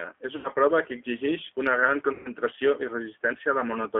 és prova que exigix una gran concentració i resistència a la